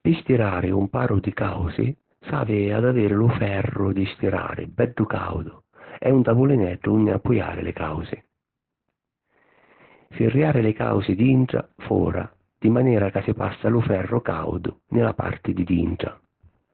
Pi stirari un paru di càusi s'havi ad aviri lu ferru di stirari beddu càudu e un tavulineddu unni appujari li càusi. Firriari li càusi dintra - fora, di manera ca si passa lu ferru càudu nni la parti di dintra.